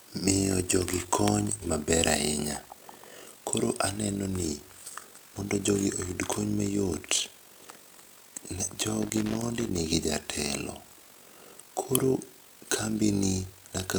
Miyo jogi kony gima ber ahinya. Koro aneno ni mondo jogi oyud kony mayot. Jogi mondi nigi jatelo. Koro kambi ni nyaka